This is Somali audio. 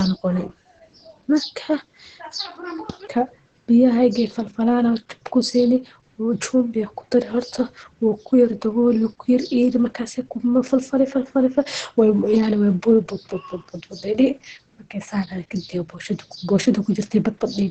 noqonay. Marka ka biyaahayge fal fal ahan. Hubkusiini wuxuu june biya ku tali horto. Wu ku yar tugurku yar iir. Makaas ku ma fal fal fal fal fal wayn way bul bud bud bud bud budani. Saadet intee buushadu buushadu ku jirta badbaadi